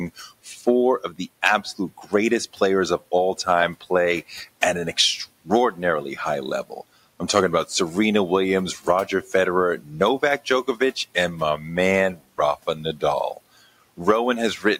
four of the absolute greatest players of all time play at an extraordinarily high level. I'm talking about Serena Williams, Roger Federer, Novak Djokovic, and my man Rafa Nadal. Rowan has written